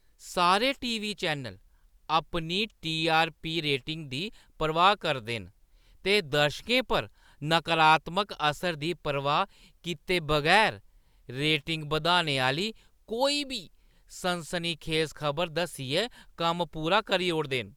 सारे TV. Channel अपनी TRP. Rating दी परवाह् करदे न ते दर्शकें पर नकारात्मक असर दी परवाह् कीते बगैर रेटिंग बधाने आह्‌ली कोई बी सनसनीखेज खबर दस्सियै कम्म पूरा करी ओड़दे न।